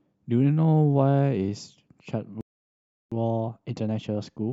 do you know where is Chatsworth International School